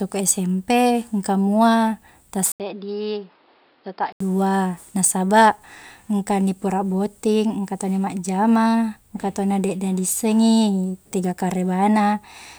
SMP, engka mua tasseddi ato taddua, nasabaq engkani pura botting, engka to ni majjama, engka to na deqna disseng i tega karebana.